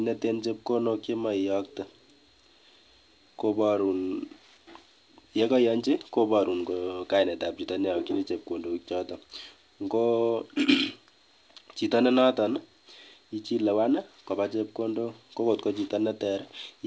Kineton chepkondok chemoe iyokte yekeiyonjin koborun kainetab chito netokjini chepkondochoton ingo chito nenoto ii one kokotko chito neter